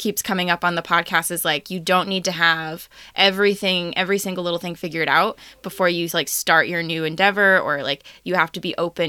keeps coming up on the podcast is like you don't need to have everything every single little thing figured out before you like start your new endeavor or like you have to be open